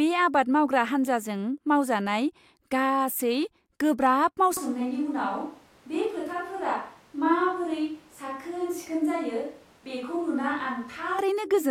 बे आबाद मावग्रा हान्जाजों मावजानाय गासै गोब्राब मावसोमनायनि उनाव बे फोथारफोरा माबोरै साखोन सिखोन जायो, बेखौ नुना आं थारैनो